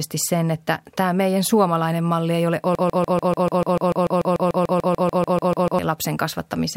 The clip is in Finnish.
sen, että tämä meidän suomalainen malli ei ole lapsen kasvattamiseen